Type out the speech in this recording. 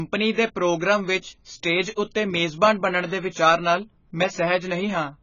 Company ਦੇ programme ਵਿੱਚ stage ਉੱਤੇ ਮੇਜ਼ਬਾਨ ਬਣਨ ਦੇ ਵਿਚਾਰ ਨਾਲ ਮੈਂ ਸਹਿਜ ਨਹੀਂ ਹਾਂ।